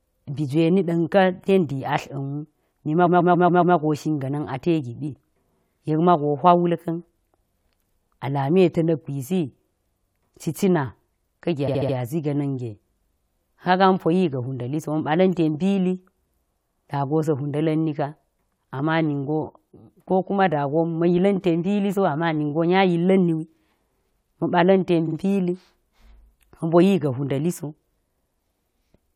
bi jwe ni ɗa̱nka ten dii atla̱n wu mi mago shin ga̱na̱n ate giɓi, yek mago hwa wul ka̱n. A lami ta̱ na̱k gwisi cicina ka̱ gyazi ga̱na̱n ge, kaga ma̱ poyi ga̱ hwuda̱li so ma̱ ɓala̱n ten pili. Da go sa̱ hwuda̱la̱nni ka, amma ningo ko kuma da go ma̱ yila̱n ten pili so amma ningo nya yilla̱nni wi. Ma̱ ɓala̱n ten pili ma̱ poyi ga̱ hwuda̱li so.